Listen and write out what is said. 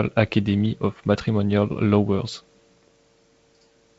academy of matrimonial lawyers.